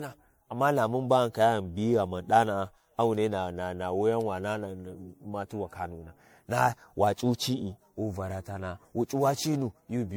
ndaka Ummau, Sai nadakhi